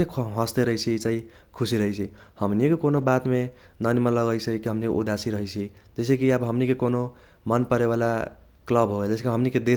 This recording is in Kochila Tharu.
हस्ते रहैसि चाही खुसी रहैसि । हमनियोके कौनो बातमे न निमन लगैसै, कि हमनीयो उदासी रहैसि । जैसे कि आब हमनीके कौनो मन परेवाला क्लब होगेल जैसे कि हमनीके